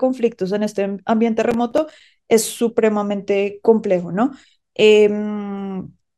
conflictos en este ambiente remoto es supremamente complejo, ¿no? Eh,